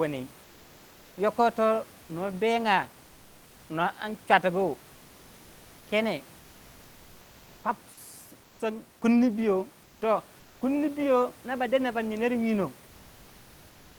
wuni. yokoh yitoh no benga nor an chuatugu kenen kwapsir kun- nibiyo. kun nibiyo noba de noba nyi per winon